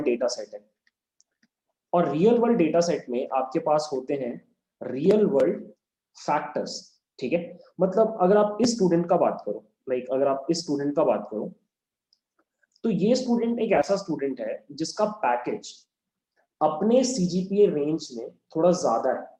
data set है और real world data set में आपके पास होते हैं रियल वर्ल्ड फैक्टर्स ठीक है मतलब अगर आप इस स्टूडेंट का बात करो लाइक अगर आप इस स्टूडेंट का बात करो तो ये स्टूडेंट एक ऐसा स्टूडेंट है जिसका पैकेज अपने सीजीपीए रेंज में थोड़ा ज्यादा है